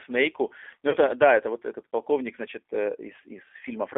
Снейку. Ну, это, да, это вот этот полковник, значит, э, из, из фильмов